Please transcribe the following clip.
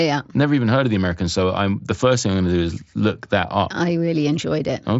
Yeah. Never even heard of the Americans, so I'm the first thing I'm going to do is look that up. I really enjoyed it.